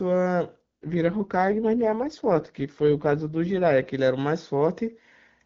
pessoa vira Hokage, mas não é a mais forte, que foi o caso do Jiraiya, que ele era o mais forte